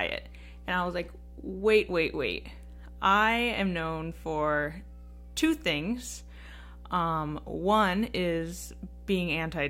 diet. And I was like, wait, wait, wait. I am known for two things. Um, one is being anti